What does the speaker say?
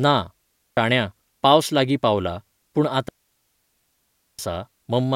ना, शाण्या, पावस लागीं पावला, पूण आतां आसा, मम्मान